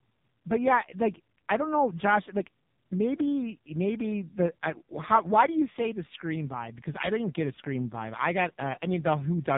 But yeah, like I don't know, Josh. Like maybe maybe the I, how, why do you say the scream vibe? Because I didn't get a scream vibe. I got uh, I mean the who done